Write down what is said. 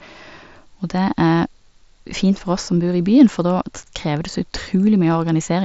Og det er fint for oss som bor i byen, for da t krever det så utrolig mye organisering